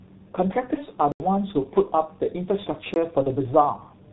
contractors are ones who put up the infrastructure for the bazaar